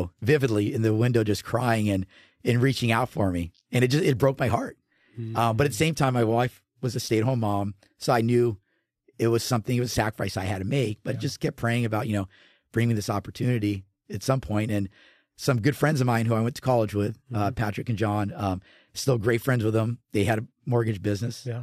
vividly in the window, just crying and and reaching out for me. And it just it broke my heart. Mm-hmm. but at the same time, my wife was a stay at home mom, so I knew it was something it was a sacrifice I had to make. But yeah. just kept praying about you know, bring me this opportunity at some point. And some good friends of mine who I went to college with, uh, mm-hmm. uh, Patrick and John, um, still great friends with them. They had a mortgage business. Yeah.